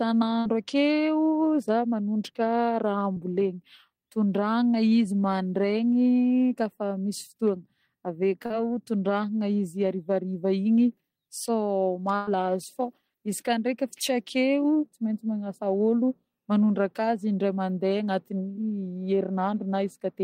isanandro akeo zah manondraka raha ambolena: tondrahagna izy mandreny koà fa misy fotoagna avy akao tondrahagna izy harivariva igny sô malazo fô izy koà ndreky efa tsy akeo tsy mentsy magnasa ôlo manondrak'azy in-dre mandeha agnatiny herinandro na isaka